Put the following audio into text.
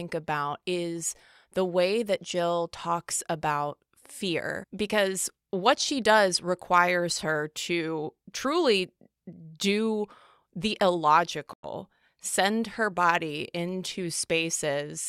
about is the way that Jill talks about fear, because what she does requires her to truly do the illogical send her body into spaces